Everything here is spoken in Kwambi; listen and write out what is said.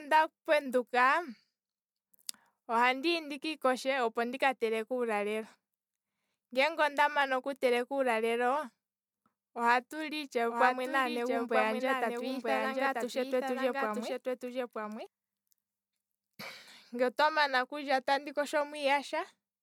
onda penduka, ohandi hindi kiikoshe opo ndika teleke uulalelo, ohatu li itshewe pamwe naanegumbo yandje, tatu yiithana atushe twe tulye pamwe, nge twamana okulya tandi koshomo iiyasha,